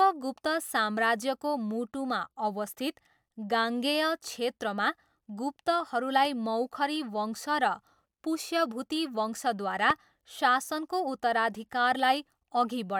गुप्त साम्राज्यको मुटुमा अवस्थित गाङ्गेय क्षेत्रमा, गुप्तहरूलाई मौखरी वंश र पुष्यभूति वंशद्वारा शासनको उत्तराधिकारलाई अघि